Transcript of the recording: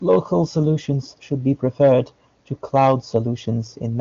Local solutions should be preferred to cloud solutions in